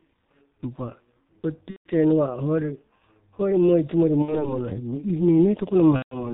impa ho tikite nawa'a hoyori, hoyori moi timori nohikung, ih ni ne toku nawah